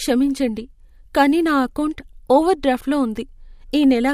క్షమించండి, కానీ నా ఎకౌంటు ఓవర్డ్రాఫ్ట్లో ఉంది, ఈ